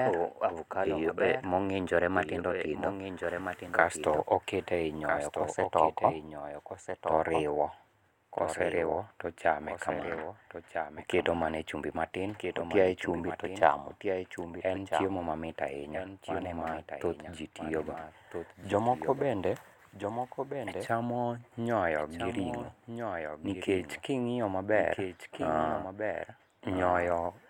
avocado maber, mongínjore matindo tindo kasto oketo e nyonyo ka osetoko to oriwo. Ka oseriwo to ochame kamano. Oketo mana e chumbi matin, otiaye chumbi to ochamo. En chiemo mamit ahinya, mano ema thoth ji tiyo go. Jomoko bende chamo nyoyo gi ringó. Nikech kingíyo maber